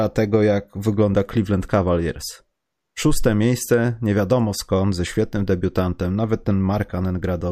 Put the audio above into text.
tego, jak wygląda Cleveland Cavaliers. Szóste miejsce, nie wiadomo skąd, ze świetnym debiutantem, nawet ten Markanen gra